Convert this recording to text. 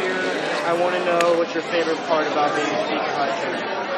here, I want to know what's your favorite part about being a teacher